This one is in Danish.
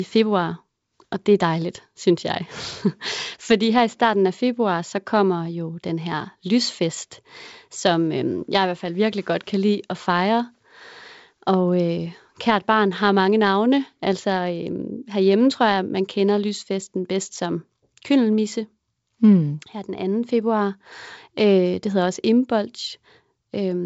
februar og det er dejligt, synes jeg. Fordi her i starten af februar, så kommer jo den her lysfest, som øh, jeg i hvert fald virkelig godt kan lide at fejre. Og øh, kært barn har mange navne. Altså øh, herhjemme tror jeg, man kender lysfesten bedst som kyndelmisse. Mm. Her den 2. februar. Øh, det hedder også imbolch. Øh,